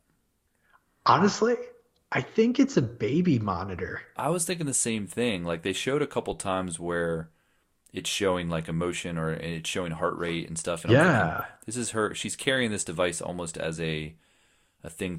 Honestly, I think it's a baby monitor. I was thinking the same thing. Like they showed a couple times where it's showing like emotion or it's showing heart rate and stuff. And yeah, thinking, this is her. She's carrying this device almost as a a thing